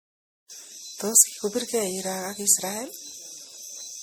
Tos Kikobirekee Iran ak Israel?